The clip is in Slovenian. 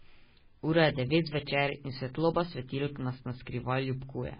Ura je devet zvečer in svetloba svetilk vas naskrivaj ljubkuje.